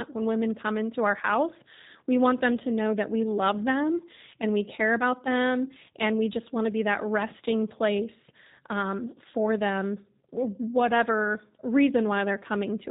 when women come into our house. We want them to know that we love them and we care about them, and we just want to be that resting place um, for them, whatever reason why they're coming to